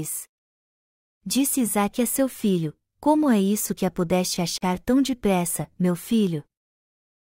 Disse Isaque a seu filho: Como é isso que a pudeste achar tão depressa, meu filho?